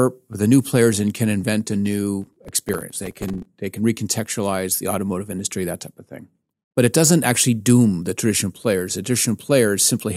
the new players in can invent a new experience. They can they can recontextualize the automotive industry, that type of thing but it doesn't actually doom the traditional players. The traditional players simply